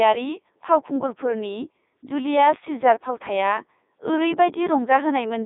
फावखुंगुरफोरनि Julius Caesar फावथाया ओरैबायदि रंजाहोनायमोन